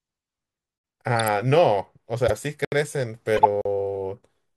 Ah, no, o sea, sí crecen, pero,